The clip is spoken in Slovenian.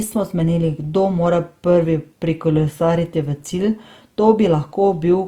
nismo zmenili, kdo mora prvi prikolesariti v cilj, to bi lahko bil